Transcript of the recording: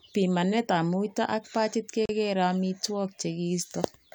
Pimanetab muito ak pachit kekere amitwogik che kiisto.